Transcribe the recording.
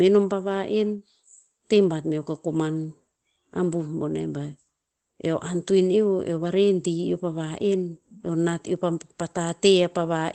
me nom pa va'en, te bat meo kokoman abuh bone ba, eo antoen eo varedi eo pa va'en, eo nat eo pa tate apa va'en.